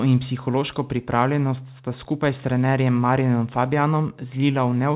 in psihološko pripravljenost sta skupaj s trenerjem Marjanom Fabjanom zlila v